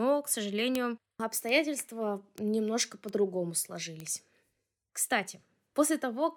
но, к сожалению, обстоятельства немножко по-другому сложились. Кстати, после того,